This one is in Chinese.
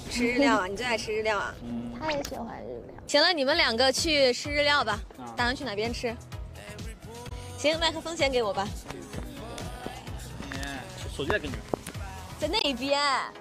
吃日料啊？你最爱吃日料啊？嗯，他也喜欢日料。行了，你们两个去吃日料吧。打算去哪边吃？行，麦克风先给我吧。手机再给你。在那边，